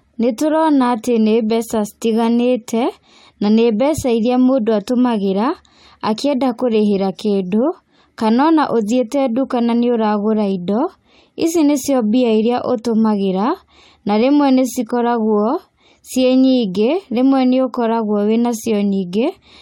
nĩtũrona atĩ nĩ mbeca citiganĩte, na nĩ mbeca iria mũndũ atũmagĩra, akĩenda kũrĩhĩra kĩndũ, kana ona ũthiĩte nduka na nĩ ũragũra indo, ici nĩcio mbia iria ũtũmagĩra, na rĩmwe nĩcikoragwo, ciĩnyingi, rĩmwe nĩũkoragwo wĩnacio nyingĩ,